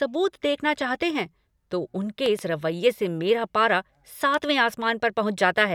सबूत देखना चाहते हैं, तो उनके इस रवैये से मेरा पारा सातवें आसमान पर पहुँच जाता